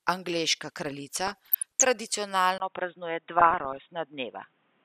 Angleška kraljica tradicionalno praznuje dva rojstna dneva.